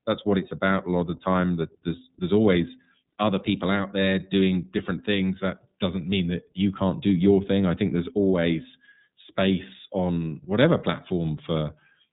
that's what it's about a lot of the time. That there's there's always other people out there doing different things. That doesn't mean that you can't do your thing. I think there's always space on whatever platform for